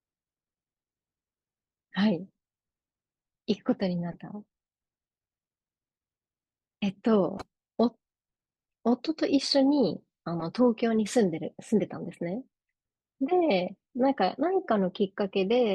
はい、行くことになった。えっと、お、夫と一緒に、あの、東京に住んでる、住んでたんですね。で、なんか、何かのきっかけで、